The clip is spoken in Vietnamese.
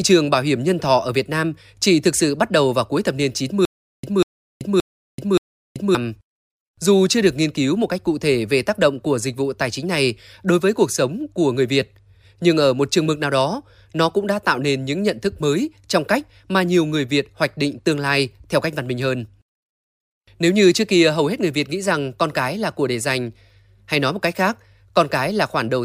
trường bảo hiểm nhân thọ ở Việt Nam chỉ thực sự bắt đầu vào cuối thập niên 90 năm. Dù chưa được nghiên cứu một cách cụ thể về tác động của dịch vụ tài chính này đối với cuộc sống của người Việt, nhưng ở một trường mực nào đó, nó cũng đã tạo nên những nhận thức mới trong cách mà nhiều người Việt hoạch định tương lai theo cách văn minh hơn. Nếu như trước kia hầu hết người Việt nghĩ rằng con cái là của để dành, hay nói một cách khác, con cái là khoản đầu